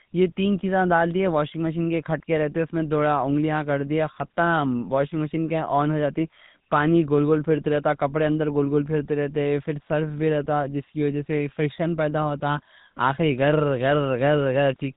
یہ تین چیزاں ڈالتے، کھٹ کے رہتا، مشین آن ہو جاتی. پانی گل گل پھرتی رہتا، کپڑے اندر گل گل پھرتے رہتے، سرف بھی رہتا، جس کی وجہ سے فریکشن پیدا ہوتا. آکے گر گر گر